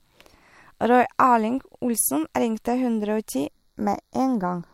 Roy Erling Olsen ringte 110 med en gang.